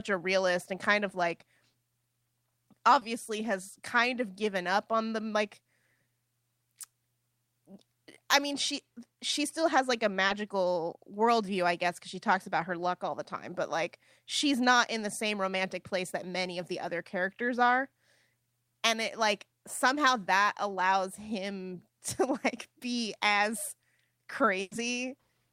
a realist and kind of like obviously has kind of given up on the like I mean, she she still has like a magical worldview, I guess, because she talks about her luck all the time. But like, she's not in the same romantic place that many of the other characters are, and it like somehow that allows him to like be as crazy